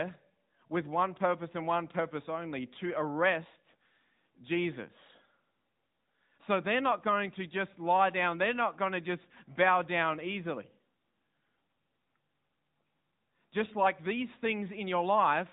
with one purpose and one purpose only to arrest Jesus. So they're not going to just lie down, they're not going to just bow down easily just like these things in your life